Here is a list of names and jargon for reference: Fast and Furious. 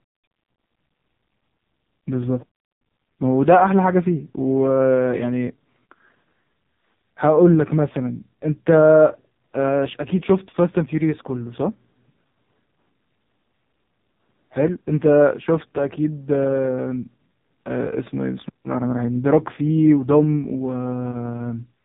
بالظبط ما هو ده احلى حاجه فيه ويعني هقول لك مثلا انت آه، ش- اكيد شفت فاست اند فيوريوس كله صح حلو انت شفت اكيد آه، آه، اسمه ايه بسم الله الرحمن الرحيم دراك فيه ودم و... آه،